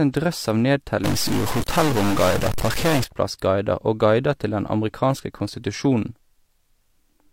en drøss av nedtellingsur, hotellromguider, parkeringsplassguider og guider til den amerikanske konstitusjonen.